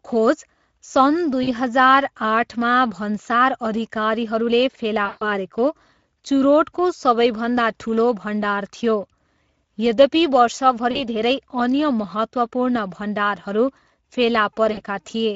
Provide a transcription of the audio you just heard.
खोज सन् दुई हजार आठमा भन्सार अधिकारीहरूले फेला पारेको चुरोटको सबैभन्दा ठुलो भण्डार थियो, यद्यपि वर्षभरि धेरै अन्य महत्त्वपूर्ण भण्डारहरू फेला परेका थिए।